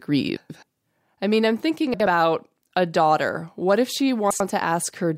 grieve? I mean, I'm thinking about a daughter. What if she wants to ask her